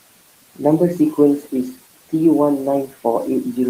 Number sequence IS T one nine four eight Zero